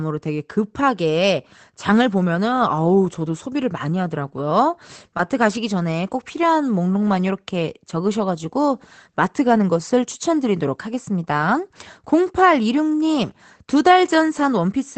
되게 급하게 장을 보면은, 아우, 저도 소비를 많이 하더라고요. 마트 가시기 전에 꼭 필요한 목록만 이렇게 적으셔가지고 마트 가는 것을 추천드리도록 하겠습니다. 0826님, 두 달 전 산 원피스를